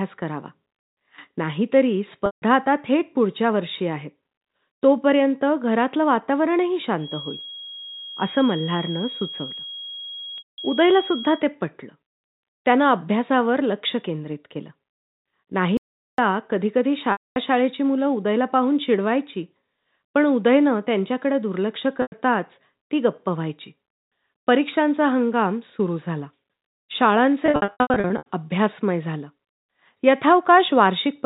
करावा नाहीतरी स्पर्धा आता थेट पुढच्या वर्षी आहेत तोपर्यंत घरातलं वातावरणही शांत होईल असं मल्हारनं सुचवलं उदयला सुद्धा ते पटलं त्यानं अभ्यासावर लक्ष केंद्रित केलं नाही कधीकधी शारदा शाळेची मुलं उदयला पाहून चिडवायची पण उदयनं त्यांच्याकडे दुर्लक्ष करताच ती गप्प व्हायची परीक्षांचा हंगाम सुरू झाला शाळांचे वातावरण अभ्यासमय झालं यथावकाश वार्षिक